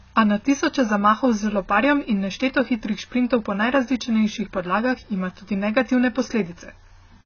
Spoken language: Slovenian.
A na tisoče zamahov z loparjem in nešteto hitrih šprintov po najrazličnejših podlagah ima tudi negativne posledice.